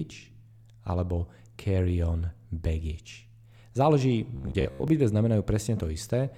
alebo carry-on baggage. Záleží, kde obidve znamenajú presne to isté.